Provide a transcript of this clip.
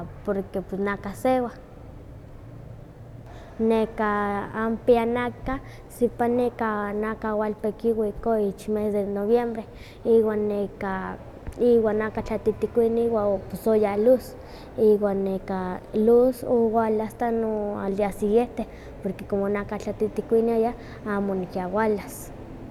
porque ps naka sewa. Este neka ampia naka sipa neka naka walpekiuwi ikon ich mes de noviembre iwa neka iwa naka tlatitikuini iwa o pos oya luz, iwa neka luz owala asta no aldía siguiente, porque como naka tlatitikuiniaya amo nikia walas.